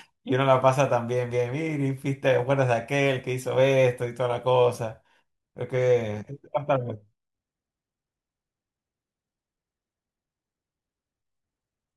Y uno la pasa también bien, mire, ¿te acuerdas de aquel que hizo esto y toda la cosa? Es que es bastante.